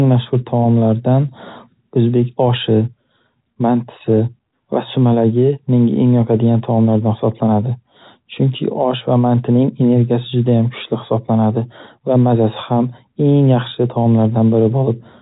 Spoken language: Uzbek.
mashhur taomlardan oʻzbek oshi, mantisi va sumalagi menga eng yoqadigan taomlardan hisoblanadi, chunki osh va mantining energiyasi juda ham kuchli hisoblanadi va mazasi ham eng yaxshi taomlardan biri bo'lib